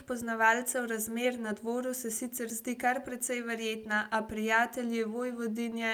poznavalcev razmer na dvoru se sicer zdi kar precej verjetna, a prijatelji vojvodinje